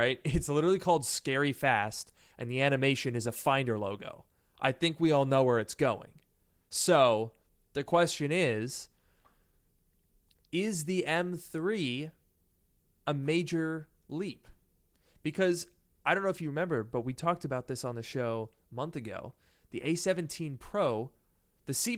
right. It's literally called Scary Fast, and the animation is a Finder logo. I think we all know where it's going. So the question is is the M3 a major leap? Because I don't know if you remember, but we talked about this on the show a month ago. The A17 Pro, the